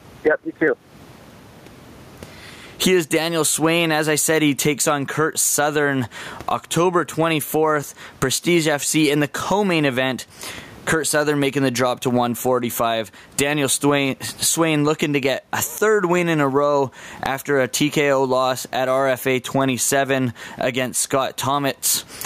Yep, you too. He is Daniel Swain. As I said, he takes on Kurt Southern October 24th, Prestige FC in the co main event. Kurt Southern making the drop to 145. Daniel Swain, Swain looking to get a third win in a row after a TKO loss at RFA 27 against Scott Tomitz.